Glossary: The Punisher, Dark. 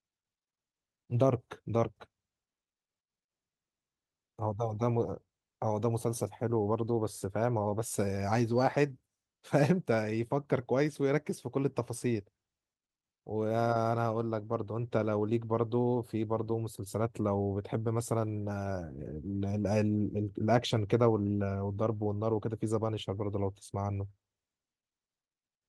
دارك دارك هو ده ده م... هو ده مسلسل حلو برضه بس فاهم هو بس عايز واحد فاهم ت- يفكر كويس ويركز في كل التفاصيل وانا هقول لك برضو انت لو ليك برضو في برضو مسلسلات لو بتحب مثلا آه، ال- ال- ال- ال- الاكشن كده وال- والضرب والنار وكده في ذا بانشر برضو لو تسمع عنه